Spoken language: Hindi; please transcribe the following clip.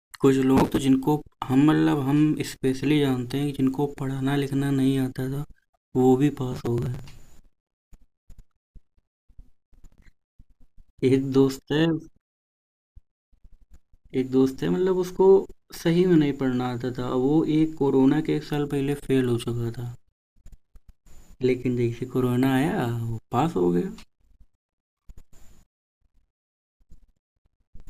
कुछ लोग तो जिनको हम मतलब हम स्पेशली जानते हैं जिनको पढ़ना लिखना नहीं आता था वो भी पास हो गए एक दोस्त है एक दोस्त है मतलब उसको सही में नहीं पढ़ना आता था वो एक कोरोना के एक साल पहले फेल हो चुका था लेकिन जैसे कोरोना आया वो पास हो गया